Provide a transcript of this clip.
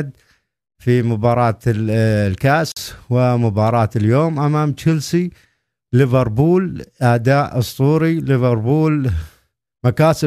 في مباراه الكاس ومباراه اليوم امام تشيلسي ليفربول اداء اسطوري ليفربول مكاسب